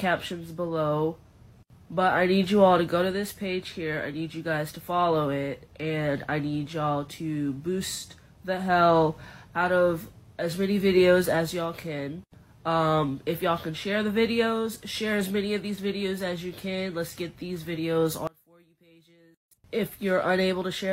captions below. But I need you all to go to this page here. I need you guys to follow it. And I need y'all to boost the hell out of as many videos as y'all can. Um, if y'all can share the videos, share as many of these videos as you can. Let's get these videos on For You pages if you're unable to share